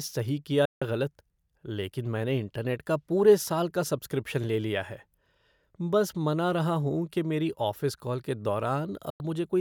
सही किया गलत, लेकिन मैंने इंटरनेट का पूरे साल का सब्सक्रिप्शन ले लिया है, बस मना रहा हूँ कि मेरी ऑफ़िस कॉल के दौरान अब मुझे कोई